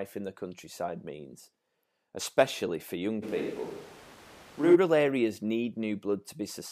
in the countryside means, especially for young people. Rural areas need new blood to be